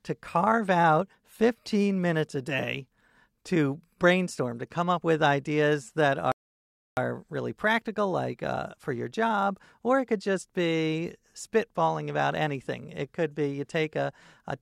to carve out 15 minutes a day to brainstorm, to come up with ideas that are really practical, like uh, for your job, or it could just be spitballing about anything. It could be you take a, a